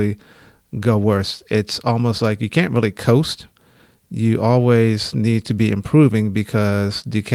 go worse. It's almost like you can't really coast. You always need to be improving because decay